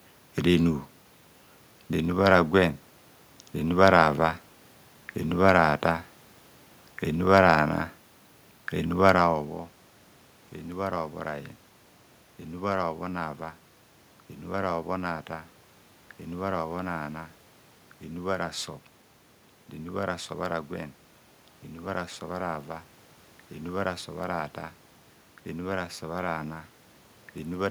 renub renub ara gwen renub ara ava, renub ara atar, renub ara ana, renub ara sin, renub ara sin ara gwen, renub ara sin ara ava, renub ara sin ara atar, renub ara